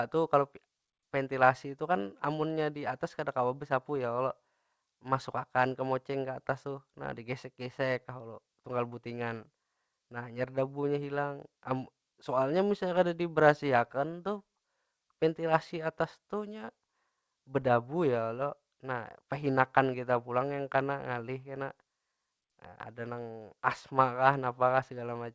tu, kalau ventilasi tu kan amunnya di atas kada kawa besapu, ya kalo? Masuk akan kemoceng ke atas tuh. Nah digesek- gesek unggal butingan, nah hanyar dabunya hilang. soalnya misalnya kada dibarasih akan tuh, ventilasi atas tu nya bedabu ya kalo. Nah, pahinakan kita pulang yang kana, ngalih kena. Ada nang asma kah, napa kah segala